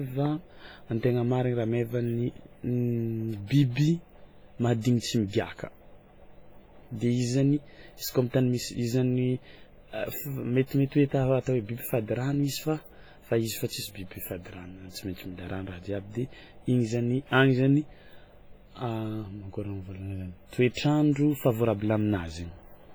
ny tegna marigny rameva ny n- biby madiny tsy migiàka de izy zany izy kôa am'tany misy izy zany a- f- metimety hoe ta- atao hoe biby fady rano izy fa fa izy fao tsisy biby hifady rano zany tsy maintsy mila rano raha jiaby de igny zany agny zany mankôry ny mivôlagna zany toetrandro favorable aminazy zany.